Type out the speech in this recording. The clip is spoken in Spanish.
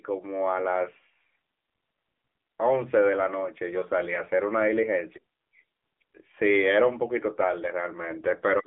como a las 11 de la noche, yo salí a hacer una diligencia. Sí, era un poquito tarde realmente, pero